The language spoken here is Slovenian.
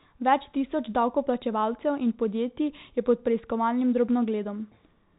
Več tisoč davkoplačevalcev in podjetij je pod preiskovalnim drobnogledom.